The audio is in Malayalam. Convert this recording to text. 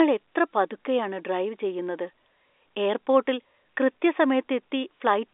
എത്ര പതുക്കെയാണ് ഡ്രൈവ് ചെയുന്നത്, എയർപോർട്ടിൽ കൃത്യസമയത്ത് എത്തി ഫ്ലൈറ്റ്